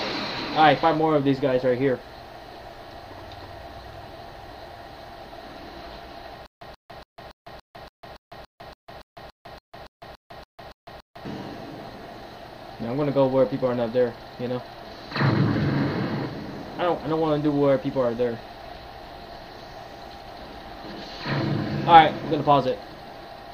Alright, five more of these guys right here. Now I'm gonna go where people are not there, you know. I don't I don't wanna do where people are there. Alright, I'm gonna pause it.